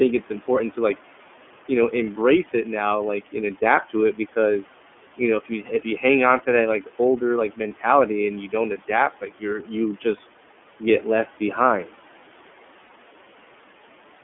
think it's important to like you know, embrace it now, like and adapt to it because you know if you if you hang on to that like older like mentality and you don't adapt, like you're you just get left behind.